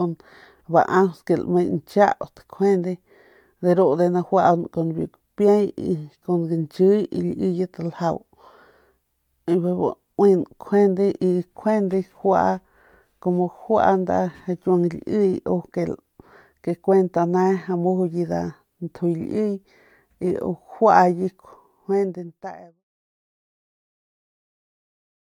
kun baaun ru ke lame nchaut njuende de ru ndujuy najuaun kun biu kapiey kun gañchiy y ru liyet daljau y bebu nauin njuande juende gajua kumo gajua nda kiuang liy bu liy ke kuent ane mujuye nda njuy liy y uye gajuaye njuande ntebat y uye njuande dauiye biu